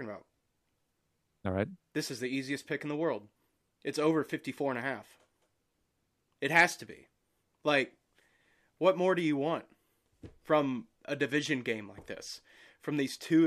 about? All right. This is the easiest pick in the world. It's over 54 and a half. It has to be. Like what more do you want from a division game like this? From these two